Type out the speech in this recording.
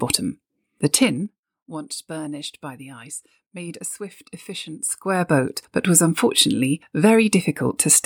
bottom. The tin, once burnished by the ice, made a swift, efficient square boat, but was unfortunately very difficult to